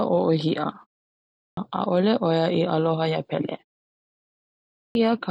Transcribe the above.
ʻohiʻa ʻaʻole ʻo ia i aloha ia pele, ia